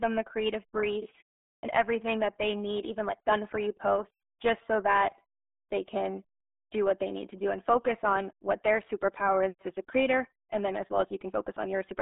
them the creative brief and everything that they need, even like done for you posts, just so that they can do what they need to do and focus on what their superpower is as a creator. And then as well as you can focus on your